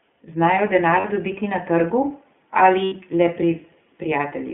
Znajo denar dobiti na trgu ali le pri prijateljih?